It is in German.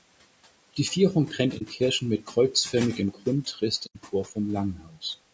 Die Vierung trennt in Kirchen mit kreuzförmigem Grundriss den Chor vom Langhaus.